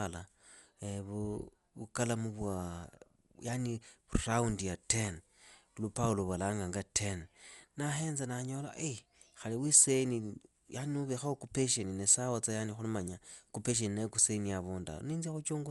yani raundi ya ten. lupao lwa valanganga ten. Ndehenza ndanyola khali wiisieni yani nuuvikhaho kupesheni ni sawa tsa khuli kupesheni nee kusieni avunduao. Niinzia khuchungusa